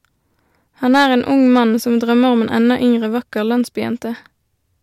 Han er en ung mann som drømmer om en enda yngre, vakker landsbyjente.